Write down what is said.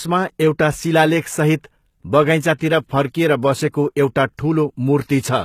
यसमा एउटा शिलालेखसहित बगैँचातिर फर्किएर बसेको एउटा ठुलो मूर्ति छ।